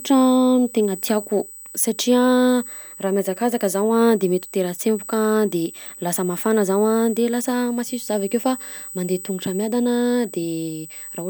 no tena tiàko satria raha mihazakazaka zaho ah de mety ho tera tsemboka de lasa mafana zaho a de lasa masiso zah avekeo a fa mandeha tongotra miadana de raha